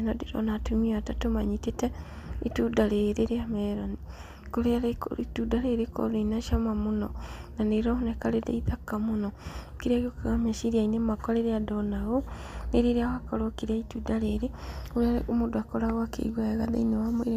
ĩno, ndĩrona atumia atatũ manyitĩte itunda rĩrĩ rĩa meroni, kũrĩa itunda rĩrĩ rĩkoragwo rĩna cama mũno na nĩ rĩroneka rĩ ithaka mũno, kĩrĩa gĩũkaga thĩiniĩ wa meciria makwa rĩrĩa ndona ũũ, nĩ rĩrĩa wakorwo ũkĩrĩa itunda ta rĩrĩ, mũndũ akoragwo akĩigua wega thĩiniĩ wa mwĩrĩ